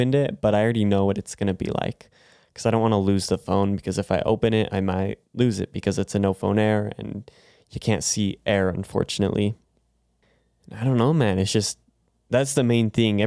it, but I already know what it's gonna be like because I don't want to lose the phone because if I open it, I might lose it because it's a no phone air and you can't see air unfortunately. I don't know, man. It's just that's the main thing.